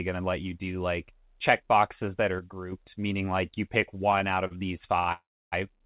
going to let you do like checkboxes that are grouped, meaning like you pick one out of these five, which